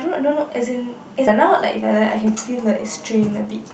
don't I don't know as in as say now like if I like that I can feel like it's strained a bit